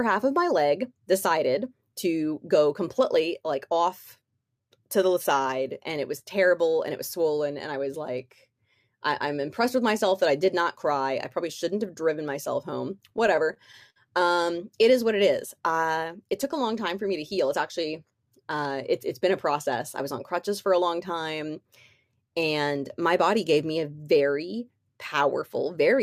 half of my leg decided to go completely like off to the side and it was terrible and it was swollen and i was like I, am I'm impressed with myself that i did not cry i probably shouldn't have driven myself home whatever um, it is what it is uh, it took a long time for me to heal it's actually uh, it, it's been a process i was on crutches for a long time and my body gave me a very powerful very